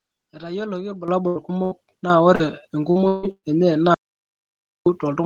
Etayioloki irbulabol kumok naa wore enkumoi enye naa tooltung'anak